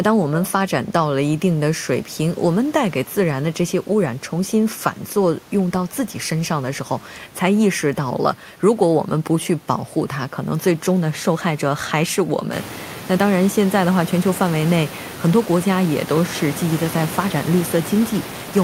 当我们发展到了一定的水平，我们带给自然的这些污染重新反作用到自己身上的时候，才意识到了，如果我们不去保护它，可能最终的受害者还是我们。那当然，现在的话，全球范围内很多国家也都是积极的在发展绿色经济，有